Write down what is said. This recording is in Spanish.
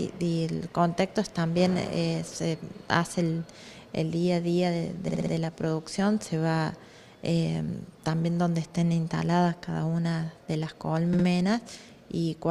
y, el contexto también se hace el, día a día de, de la producción, se va Em, también dónde estén instaladas cada una de las colmenas y